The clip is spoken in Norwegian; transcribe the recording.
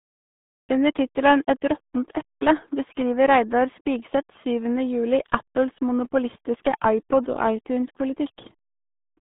Under tittelen "Et råttent eple" beskriver Reidar Spigseth 7. juli Apples monopolistiske iPod- og iTunes-politikk.